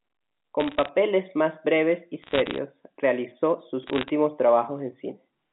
Con papeles más breves y serios, realizó sus últimos trabajos en cine.